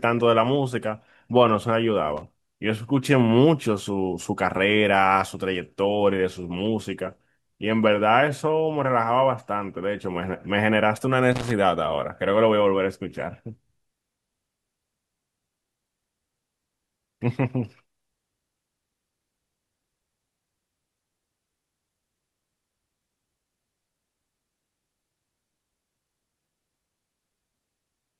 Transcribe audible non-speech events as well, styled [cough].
tanto de la música, bueno, eso le ayudaba. Yo escuché mucho su, su carrera, su trayectoria, de sus músicas. Y en verdad eso me relajaba bastante. De hecho, me, me generaste una necesidad ahora. Creo que lo voy a volver a escuchar. [laughs]